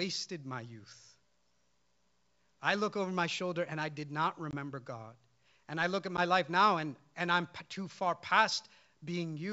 wasted my youth? I look over my shoulder and I did not remember God. And I look at my life now and, and I'm p- too far past being